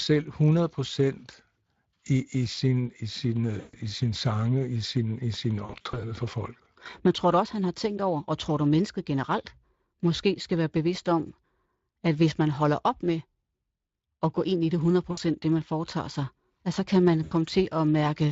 selv 100 procent i, i, sin, i, sin, øh, i sin sange, i sin, i sin optræden for folk. Men tror du også, han har tænkt over, og tror du mennesket generelt, måske skal være bevidst om, at hvis man holder op med at gå ind i det 100% det, man foretager sig, at så kan man komme til at mærke